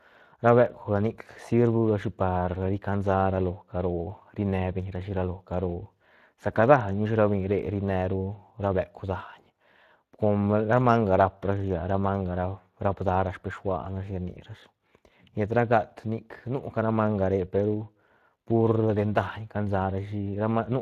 ra beukga nic sirb ru rashi par ricansa ralo caro rinebeñ ra shi ra lo caro sa ca daiñ ish ra beñ re rine ru ra beuk daiñ com ra manga rap rashi ah ra manga ra- rap da ra speshuanrashi rni rashi llet ra gat nic nu cara manga re pe ru pur len daiñ cansa rashi nu